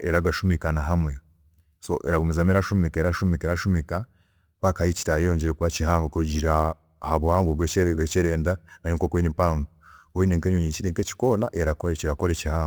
eragashumikana hamwe so eragumizamu eragashumika, erashumika, erashumika, mpaka ahi kirayeyongyerere kuba kihango kurugiirira habuhango bwekyaari ekyerenda, nayo nkoku erimpango, kyaaba kiri nkekikoona kirakora ekyaari kihango